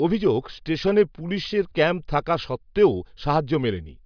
অভিযোগ, স্টেশনে পুলিশের ক্যাম্প থাকা সত্ত্বেও, সাহায্য মেলেনি